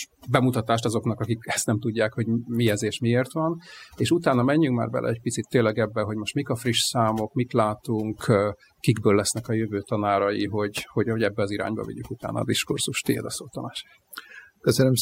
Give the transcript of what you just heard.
bemutatást azoknak, akik ezt nem tudják, hogy mi ez és miért van, és utána menjünk már bele egy picit tényleg ebbe, hogy most mik a friss számok, mit látunk, kikből lesznek a jövő tanárai, hogy, hogy, hogy ebbe az irányba vigyük utána a diskurzus. Tiéd a szó, Tamás. Köszönöm